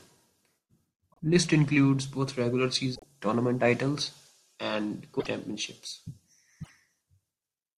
List includes both regular-season, tournament titles, and co-championships.